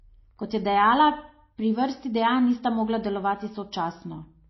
Kot je dejala, pri vrsti dejanj nista mogla delovati sočasno.